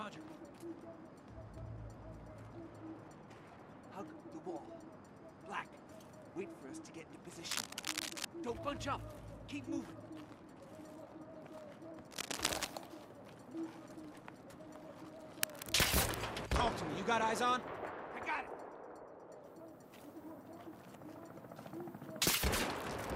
Roger. Hug the wall. Black, wait for us to get into position. Don't bunch up. Keep moving. Talk to me. You got eyes on? I got it.